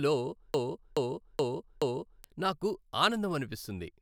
నాకు ఆనందం అనిపిస్తుంది.